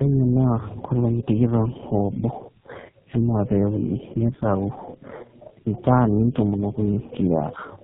enye naa nkolong'i tikitam oobo enaa pee euni neitau 13 tons per acre